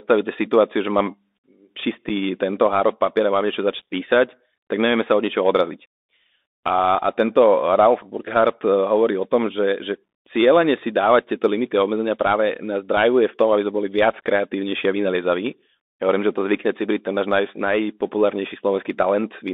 predstavíte situáciu, že mám čistý tento hárok papiera, mám niečo začať písať, tak nevieme sa od ničoho odraziť. A, a tento Ralf Burkhardt e, hovorí o tom, že, že cieľene si dávať tieto limity a obmedzenia práve nás drajuje v tom, aby sme boli viac kreatívnejší a vynaliezaví. Ja hovorím, že to zvykne si byť ten náš naj, najpopulárnejší slovenský talent,